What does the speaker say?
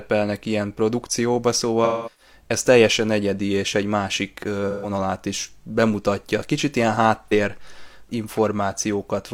szerepelnek ilyen produkcióba, szóval ez teljesen egyedi és egy másik vonalát is bemutatja. Kicsit ilyen háttér információkat,